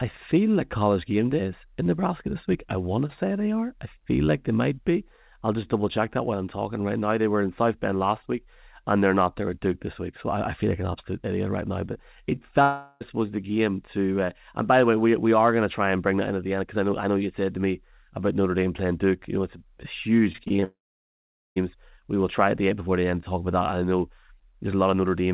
I feel like college game days in Nebraska this week. I want to say they are. I feel like they might be. I'll just double check that while I'm talking right now. They were in South Bend last week and they're not. there at Duke this week. So I, I, feel like an absolute idiot right now. But it felt this was the game to. Uh, and by the way, we, we are going to try and bring that into the end because I know I know you said to me about Notre Dame playing Duke. You know, it's a huge game teams. We will try at the end before the end to talk about that. I know there's a lot of Notre Dame